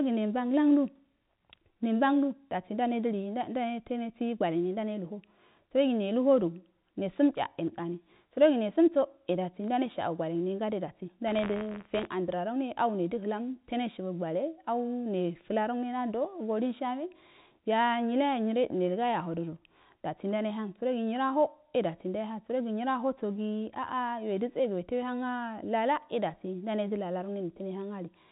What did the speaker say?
rogi nembang laudi nembandu ndom dili ndane ndame tonesi gwalongne ndane duho sorogi neluhodu nesum tcha elnkani səroginesun so e dasi ndane shao gwalengne gada dasi ndane do jens andranrongne au nedəhəlam to neshibu gwale au neflarongne hando go lingahnen biya nyileyayahe nyiro yidəne igayo hudodo dasi ndane lang sərogi nyiro aho e busi ndane hang sərogi iyiro ahosogi wa wedəbidu we to hang alala e dasi ndane də lalarongne ne to nehang ali,